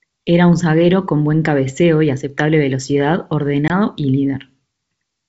Era un zaguero con buen cabeceo y aceptable velocidad, ordenado y líder.